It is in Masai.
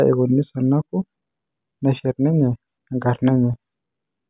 ikuna Sanaku neshet ninye enkarna enye